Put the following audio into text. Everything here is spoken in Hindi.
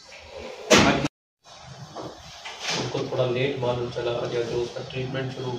उनको थोड़ा लेट मालूम चला या जो उसका ट्रीटमेंट शुरू